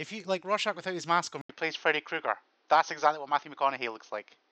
If you like Rorschach without his mask on when he plays Freddy Krueger, that's exactly what Matthew McConaughey looks like.